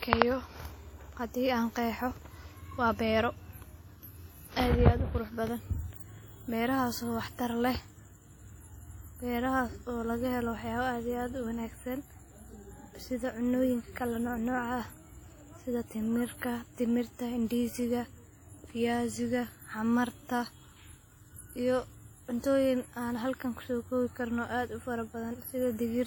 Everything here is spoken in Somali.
arkaayo hadaan qeexo waa beero, aad iyo aad uqurux badan, beerahaas oo wax tar leh, beerahaas oo laga helo wax yaabo aad iyo aad uwanagsan, sida cunooyin kala nooc nooc ah, sida timirta, ndiziga, xamarta iyo cuntooyin aan halkan kusoo koobi karin oo aad ufara badan, sida digirta,